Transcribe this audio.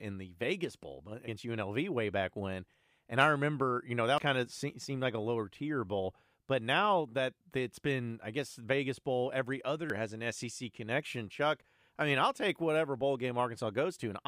in the Vegas Bowl against UNLV way back when, and I remember you know that was kind of se- seemed like a lower tier bowl. But now that it's been, I guess Vegas Bowl every other has an SEC connection. Chuck, I mean, I'll take whatever bowl game Arkansas goes to, and